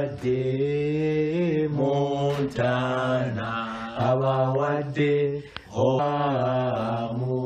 abawadde montana abawadde obulamu